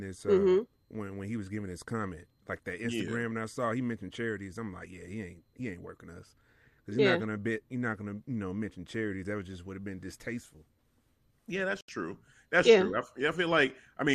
this uh, mm-hmm. when when he was giving his comment like that Instagram yeah. I saw he mentioned charities. I'm like, yeah, he ain't he ain't working us because he's yeah. not gonna bit. he's not gonna you know mention charities. That would just would have been distasteful. Yeah, that's true. That's yeah. true. I, I, feel like I